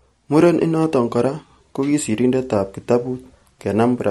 muren inoton kora ko sirindetab kitabut'kenam